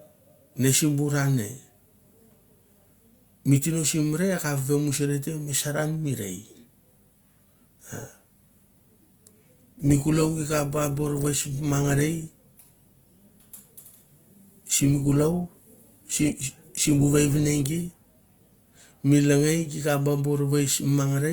ne simbu ra ne mi tino sim rei akap vemsuri te mi rosaran mi rei, mi kulou gi kap ba buer ves mangrei sim kulou sim bu vevine gi mi lengei gi kap ba buer ves mangrei